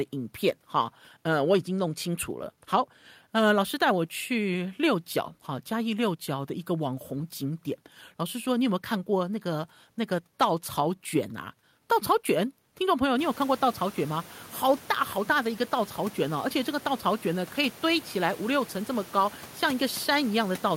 影片，哈。呃，我已经弄清楚了。好，呃，老师带我去六角，哈，嘉义六角的一个网红景点。老师说，你有没有看过那个那个稻草卷啊？稻草卷。听众朋友，你有看过稻草卷吗？好大好大的一个稻草卷哦，而且这个稻草卷呢，可以堆起来五六层这么高，像一个山一样的稻